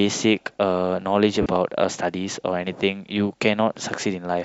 basic uh knowledge about studies or anything you cannot succeed in life